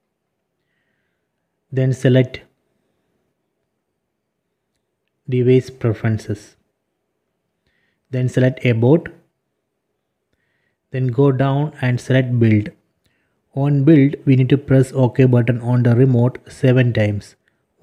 then select device preferences, then select about, then go down and select build. On build, we need to press OK button on the remote 7 times